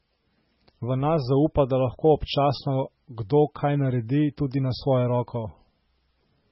V nas zaupa, da lahko občasno kdo kaj naredi tudi na svojo roko.